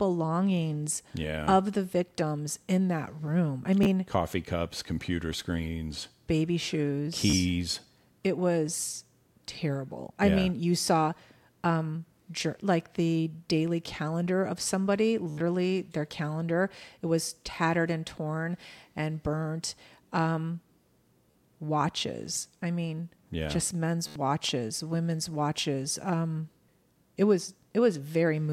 belongings yeah. of the victims in that room. I mean, coffee cups, computer screens, baby shoes, keys. It was terrible. I mean, you saw um, like the daily calendar of somebody, literally their calendar. It was tattered and torn and burnt. Um, watches. I mean, yeah. just men's watches, women's watches. Um, it was it was very